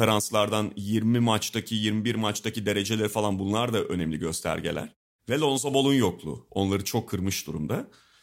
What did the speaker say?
konferanslardan 20 maçtaki 21 maçtaki dereceleri falan bunlar da önemli göstergeler. Ve Lonzo Ball'un yokluğu onları çok kırmış durumda.